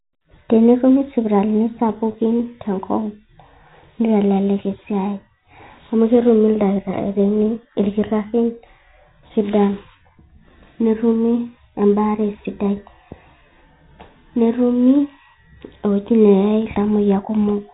Tenetumi sipitalini sapukin tenkop, nitelelek esiai. Amu ketumi ilkitarrini sidan. Netumi ebaare sidai. Netumi ewueji neai iltamoyia kumok